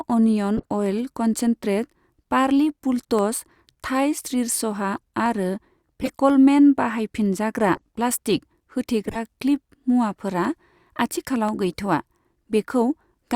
अनिअन oil concentrate, पार्लि फुलट'स Thai sriracha आरो फेक'लमेन बाहायफिनजाग्रा प्लास्टिक होथेग्रा क्लिप मुवाफोरा आथिखालाव गैथ'आ, बेखौ